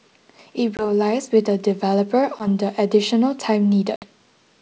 it will liaise with the developer on the additional time needed